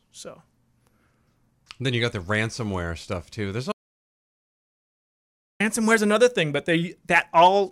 So. then you got the ransomware stuff too. There's all Ransomware is another thing, but they that all